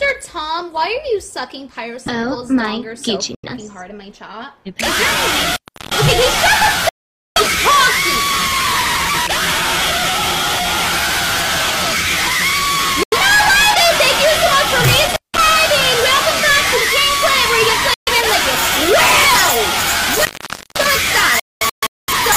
Tom, why are you sucking pyrocycles oh, longer so fucking hard in my chat? okay,